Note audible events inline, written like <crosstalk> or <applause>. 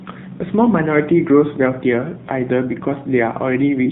<noise> A small minority grows wealthier either because they are already rich